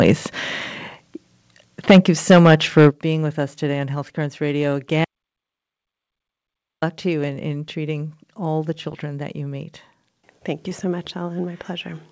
thank you so much for being with us today on Health Currents Radio again, luck to you in, in treating all the children that you meet. Thank you so much, Ellen. My pleasure.